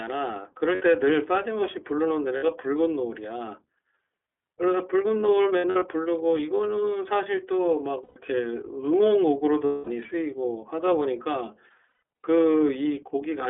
하잖아. 그럴 때 늘 빠짐없이 부르는 노래가 붉은 노을이야. 그래서 붉은 노을 맨날 부르고 이거는 사실 또 막 이렇게 응원곡으로도 많이 쓰이고 하다 보니까 그 이 곡이